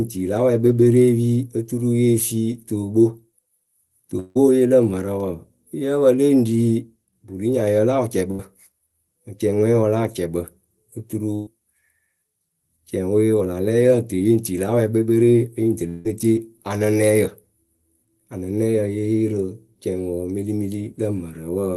ŋ tii la wɛɛ kpekpereepii oturu ye fii tuokpo Tuokpoye lǝ mǝrǝ wɔɔ, yǝ́ǝ pǝ le ŋ ri burinyayǝ la wɨcɛkpǝ mɨ cɛŋŋwɛŋwǝ la wɨcɛkpǝ oturu. cɛŋwe wɨ la lɛ, yǝ tɨ yɨ ŋ tii la wɛɛ kpekperee yɨ ŋ tɨ mɨ tie anɨnɛyǝ. Anɨnɛyǝ, anɨnɛyǝ yée yee rɨ cɛŋwǝ milimili lǝ mǝrǝ wǝǝ.